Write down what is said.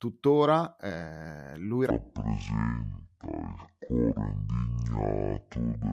tuttora eh, lui rappresenta il coro indignato